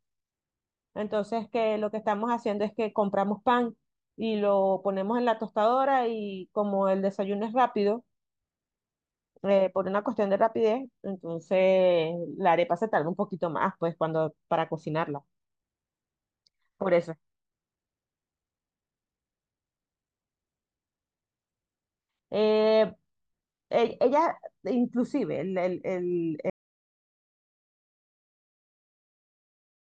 Entonces, que lo que estamos haciendo es que compramos pan y lo ponemos en la tostadora y como el desayuno es rápido, eh, por una cuestión de rapidez, entonces la arepa se tarda un poquito más, pues, cuando, para cocinarla. Por eso. Eh, e- Ella, inclusive, el, el- el-